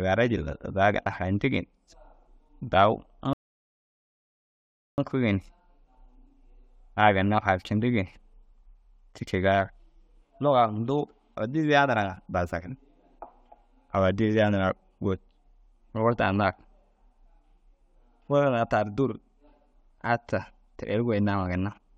Dazagara jillar dazaga a hayindigi ni dau uŋkugi ni ai ginna hayap cindigi ni. Ti kegaa lugaa hunduu aba diziya niraa ŋa dazagan. Aba diziya niraa guutu teere ru goyi naama ginna